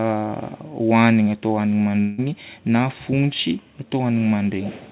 hohanigna atao hanigna mandraigny na fontsy atao hanigny mandraigny.